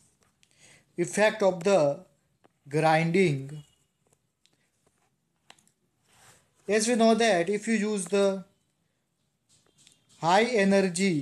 effect of the grinding. As we know that if you use the high energy